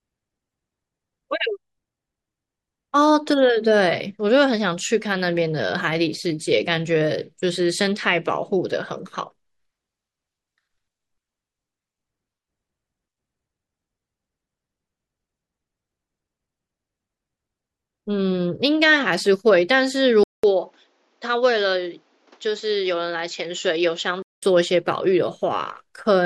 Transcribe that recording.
哦，对对对，我就很想去看那边的海底世界，感觉就是生态保护的很好。嗯，应该还是会，但是如果他为了就是有人来潜水，有相对做一些保育的话，可